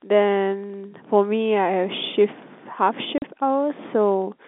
then for me I have shift half shift hours so